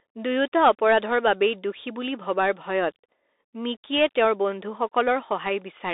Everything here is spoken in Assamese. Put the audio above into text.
দুয়োটা অপৰাধৰ বাবেই দোষী বুলি ভবাৰ ভয়ত মিকীয়ে তেওঁৰ বন্ধুসকলৰ সহায় বিচাৰে।